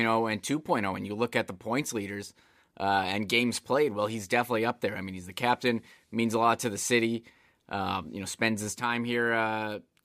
and 2.0, and you look at the points leaders uh, and games played, well, he's definitely up there. I mean, he's the captain, means a lot to the city. Um, you know, spends his time here. Uh,